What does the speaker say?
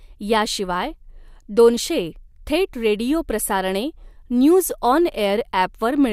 याशिवाय दोनशे थेट रेडीओ प्रसारणे न्यूजऑनएअर अॅपवर